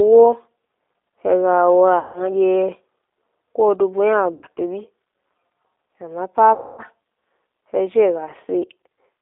ewo, he ga wo dye ko dubu yna tu byi, ama papa he zhi he ga si